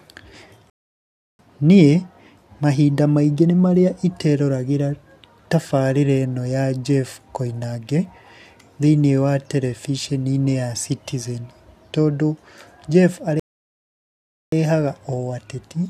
Niĩ mahinda maingĩ nĩ marĩa iteroragĩra tabarĩra ĩno ya Jeff Koinange, thĩinĩ wa terebiceni-inĩ ya Citizen. Tondũ Jeff arehaga o ateti,